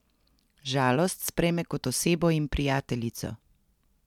Žalost sprejme kot osebo in prijateljico.